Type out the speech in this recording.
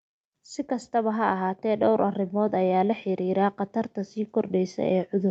Si kastaba ha ahaatee, dhowr arrimood ayaa lala xiriiriyay khatarta sii kordheysa ee cudurka.